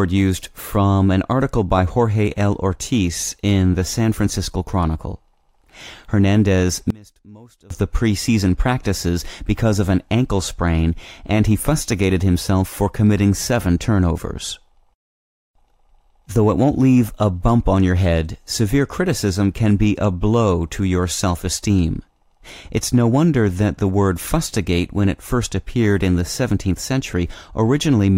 word used from an article by Jorge L. Ortiz in the San Francisco Chronicle. Hernandez missed most of the preseason practices because of an ankle sprain, and he fustigated himself for committing seven turnovers. Though it won't leave a bump on your head, severe criticism can be a blow to your self esteem. It's no wonder that the word fustigate, when it first appeared in the 17th century, originally